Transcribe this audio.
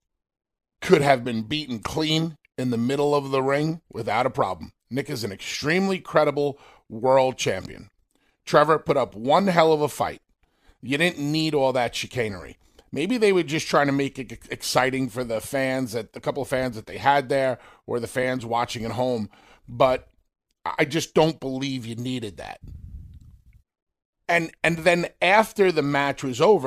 could have been beaten clean in the middle of the ring without a problem. Nick is an extremely credible world champion. Trevor put up one hell of a fight. You didn't need all that chicanery. Maybe they were just trying to make it exciting for the fans that the couple of fans that they had there or the fans watching at home, but I just don't believe you needed that. And and then after the match was over,